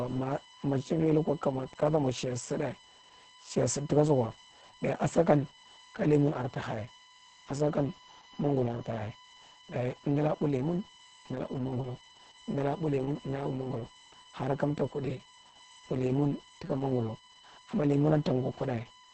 ma- ma nehifa ye lukwa ka sa mwa shiya saɗa, shiya sad taka su kwa, dayi a sakan ka leman are ta has a sakan mangolo are ta hasa sakan mangolo are ta has a sakan mangolo are ta ha, dayi, amdola ɓu lemon, amda la ɓu mangolo amda la ɓu leman amdi la ɓu mongolo. Har kamta kuɗai ɓu heman taka mangolo. Amma lemon an tangwa kuɗa